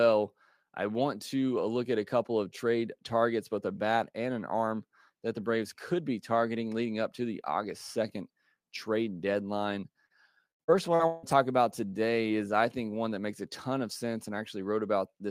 well, I want to uh, look at a couple of trade targets, both a bat and an arm that the Braves could be targeting leading up to the August 2nd trade deadline. First one I want to talk about today is I think one that makes a ton of sense and I actually wrote about this